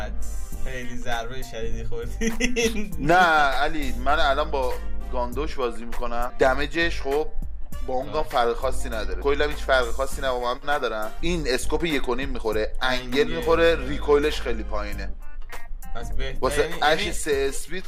خیلی ضربه شدیدی خوردی نه علی من الان با گاندوش بازی میکنم دمجش خب با اون گام فرق خاصی نداره کویل هیچ فرق خاصی نه با هم ندارن این اسکوپ یکونیم میخوره انگل میخوره ریکویلش خیلی پایینه پس بهتره واسه اش سه اسپید